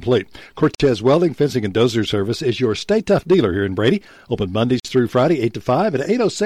complete. Cortez Welding Fencing and Dozer Service is your Stay-Tuff dealer here in Brady. Open Mondays through Friday, 8 to 5 at 806